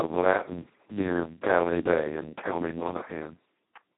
of Latton, near Ballybay, in County Monaghan.